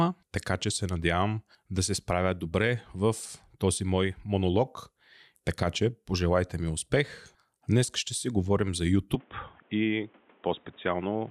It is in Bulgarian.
така че се надявам да се справя добре в този мой монолог, така че пожелайте ми успех. Днес ще си говорим за YouTube и по-специално